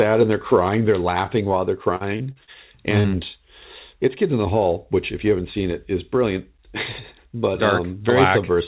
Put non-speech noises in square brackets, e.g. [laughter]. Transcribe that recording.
sad and they're crying, they're laughing while they're crying, mm. and mm. it's Kids in the Hall, which if you haven't seen it is brilliant, [laughs] but Dark, um, very black. subversive.